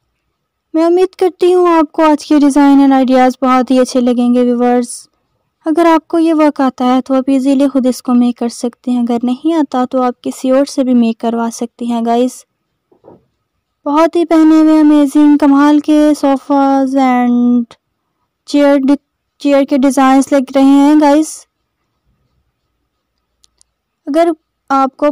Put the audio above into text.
मैं उम्मीद करती हूँ आपको आज के डिज़ाइन एंड आइडियाज़ बहुत ही अच्छे लगेंगे व्यूवर्स अगर आपको ये वर्क आता है तो आप इजीली ख़ुद इसको मेक कर सकते हैं अगर नहीं आता तो आप किसी और से भी मेक करवा सकती हैं गाइस बहुत ही पहने हुए अमेजिंग कमाल के सोफ़ाज एंड चेयर चेयर के डिज़ाइंस लग रहे हैं गाइस अगर आपको